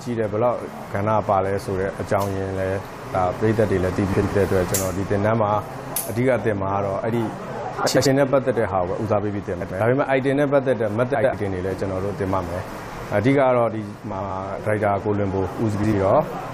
ကြီးတယ်ဘလောက်ကဏ္ဍပါလဲဆိုတဲ့အကြောင်းရင်းလဲဒါပြည်သက်တွေလည်းတည်ပြီးဖြစ်တဲ့အတွက်ကျွန်တော်ဒီတင်တန်းမှာအဓိကတင်မှာကတော့အဲ့ဒီ action နဲ့ပတ်သက်တဲ့ဟာကိုပဲဦးစားပေးပြီးတင်မယ်ဒါပေမဲ့ item နဲ့ပတ်သက်တဲ့ method item တွေလည်းကျွန်တော်တို့တင်ပါမယ်အဓိကတော့ဒီမှာဒရိုက်တာကိုလွင်ပိုဦးစီးပြီးတော့